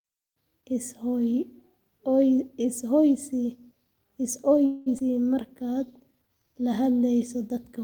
Is hoosaysii markaad la hadlayso dadka